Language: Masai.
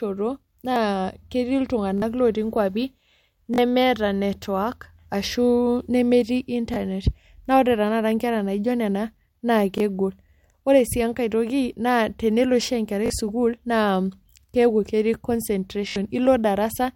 shoto ketii iltung'ana lotii nkwapii lemeeta network ashu lemetii internet naa ore tanakata enkera naijio Nena naa kegol ore sii enkae toki naa tenelo oshi enkerai sukuul naa ketii oshi concentration elo darasa ore